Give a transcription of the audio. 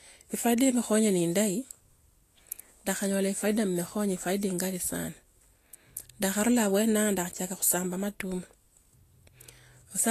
Efaida ye mikhonge neindahi, ndakhanyola efaida mumikhonye faida endahi sana, ndakharura obwena oo ndekhatchiaka khusamba matuma. Khusamba